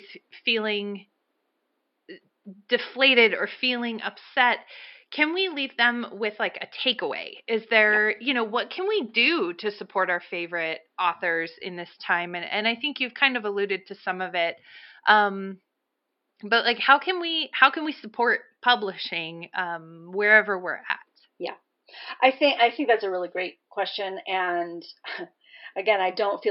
feeling eh, deflated or feeling upset can we leave them with like a takeaway is there yeah. you know what can we do to support our favorite authors in this time and and i think you've kind of alluded to some of it um but like how can we how can we support publishing um wherever we're at yeah i think i think that's a really great question and again, I don't feel